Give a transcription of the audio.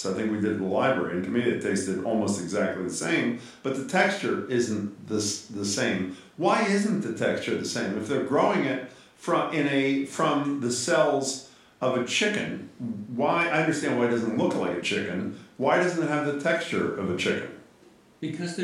i think we did at the library and to me it tasted almost exactly the same but the texture isn't the, the same why isn't the texture the same if they're growing it from in a from the cells of a chicken why i understand why it doesn't look like a chicken why doesn't it have the texture of a chicken because they're